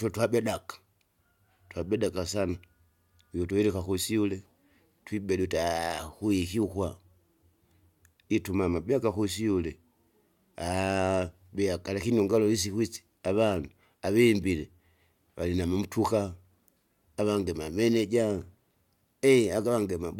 twabedaka twabedaka sana viutwilika kusyule twibede uti kwikyukwa. Ituma mabeaka kusyule beaka lakini ungalole isiku isi avanu avimbile. Valinamamtuka avange mameneja, agavange